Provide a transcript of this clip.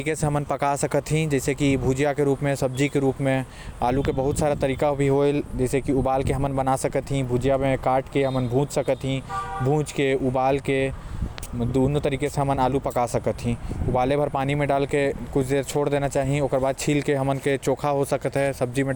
म हमन पका सकत ही जैइसे भुजिया के रूप म तरी वाला सब्जी के रुप म आऊ उबाल के भी हमन बना सकत ही। या ओला काट के हमन भूंज सकत ही। उबाले बार आलू ला गर्म पानी म छोड़ देना चाही। ओकर बाद निकल के ओकर छिलका ल छील